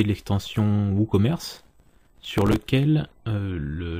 de l'extension WooCommerce, sur lequel euh,